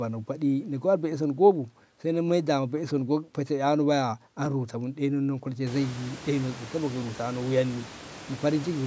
bano bai baɗi ni go be'i san go bu sai na na moi be'i feta ƴano baya an ruta bu ni ɗeinanno na zahi be'i sabo ki ruta no wuyanni ni farinciki